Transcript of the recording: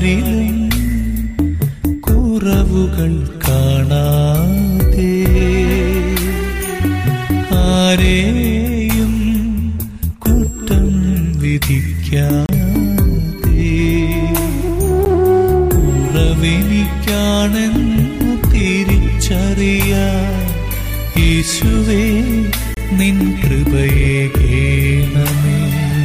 ആരിലും കുറവുകൾ കാണാതെ ആരെയും കുറ്റം വിധിക്കാതെ കുറവെനിക്കാണെന്ന് തിരിച്ചറിയാൻ യേശുവേ നിൻ കൃപയെ